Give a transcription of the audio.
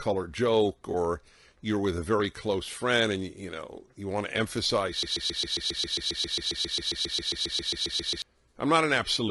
joke or you're with a very close friend and you know you want to emphasize i'm not an